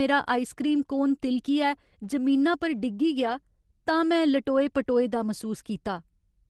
मेरा ice cream cone ति'लकियै जमीना पर डिग्गी गेआ तां में लटोए पटोए दा मसूस कीता।